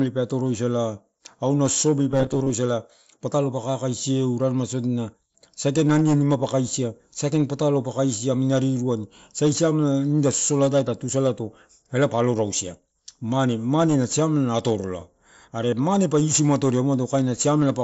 pe atoroisala ana sosobi pe atoroisala, patalo pa kakaisi eu. Saikain aniani mapa kaisi, saikain patolo mapa kaisia, ariruani, saisiamela sosola lai tatusalato elae pa alo, rausia, mane na siameta atorola are mane pa lusimu atororadia, siamela pa